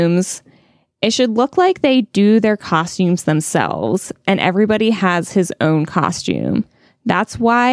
it should look like they do their costumes themselves and everybody has his own costume. That's why